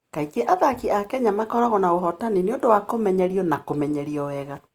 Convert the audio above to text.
Kaingĩ athaki a Kenya makoragwo na ũhootani nĩ ũndũ wa kũmenyerio na kũmenyerio wega.